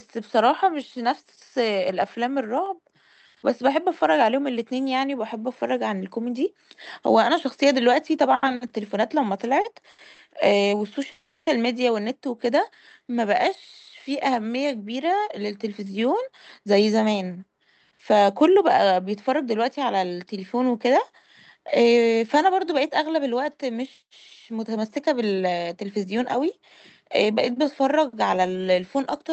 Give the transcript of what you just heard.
بس بصراحة مش نفس الافلام الرعب بس بحب اتفرج عليهم الاتنين يعني وبحب اتفرج عن الكوميدي هو انا شخصية دلوقتي طبعا التليفونات لما طلعت آه، والسوشيال ميديا والنت وكده ما بقاش في أهمية كبيرة للتلفزيون زي زمان فكله بقى بيتفرج دلوقتي على التليفون وكده إيه، فانا برضو بقيت اغلب الوقت مش متمسكة بالتلفزيون قوي إيه، بقيت بتفرج على ال- الفون اكتر